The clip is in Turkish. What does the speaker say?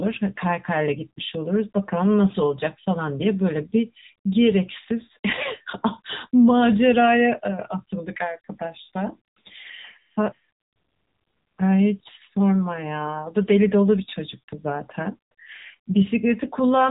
olur, kaykayla gitmiş oluruz. Bakalım nasıl olacak falan diye böyle bir gereksiz maceraya e, atıldık arkadaşlar. Ha- Ay, hiç sorma ya. O da deli dolu bir çocuktu zaten. Bisikleti kullandığı